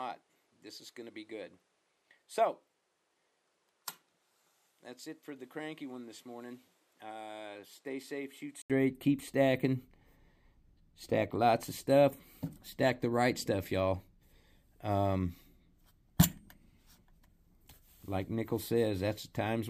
lot. This is going to be good. So, that's it for the cranky one this morning. Uh, stay safe, shoot straight, keep stacking. Stack lots of stuff. Stack the right stuff, y'all. Um, like Nickel says, that's the times